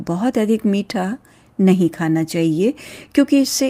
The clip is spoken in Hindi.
बहुत अधिक मीठा नहीं खाना चाहिए क्योंकि इससे